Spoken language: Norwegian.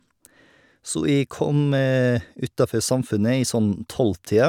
Så jeg kom utafor Samfundet i sånn tolvtida.